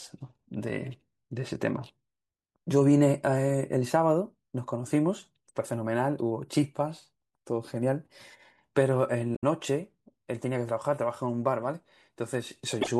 ¿no? de, de ese tema. Yo vine eh, el sábado, nos conocimos, fue fenomenal, hubo chispas, todo genial. Pero en noche él tenía que trabajar, trabajaba en un bar, ¿vale? Entonces, eso, su